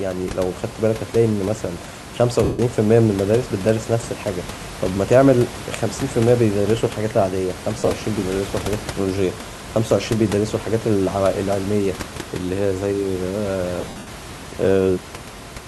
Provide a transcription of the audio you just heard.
يعني لو خدت بالك هتلاقي ان مثلا خمسة وتسعين في المية من المدارس بتدرس نفس الحاجة طب ما تعمل خمسين في المية بيدرسوا الحاجات العادية خمسة وعشرين بيدرسوا الحاجات التكنولوجية خمسة وعشرين بيدرسوا الحاجات الع- العلمية اللي هي زي آه، آه،